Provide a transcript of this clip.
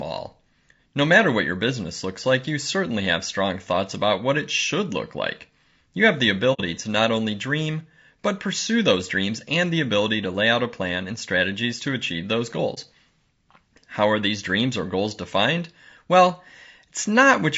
small. No matter what your business looks like, you certainly have strong thoughts about what it should look like. You have the ability to not only dream, but pursue those dreams and the ability to lay out a plan and strategies to achieve those goals. How are these dreams or goals defined? Well, it's not what